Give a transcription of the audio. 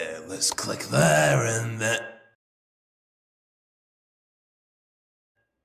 Let's click there and there.